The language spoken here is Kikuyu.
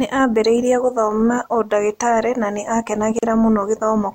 Nĩ aambĩrĩirie gũthoma ũndagĩtarĩ na nĩ aakenagĩra mũno gĩthomo